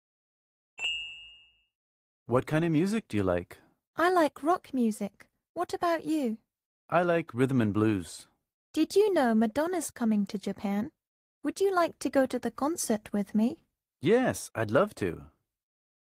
What kind of music do you like? I like rock music. What about you? I like rhythm and blues. Did you know Madonna's coming to Japan? Would you like to go to the concert with me? Yes, I'd love to.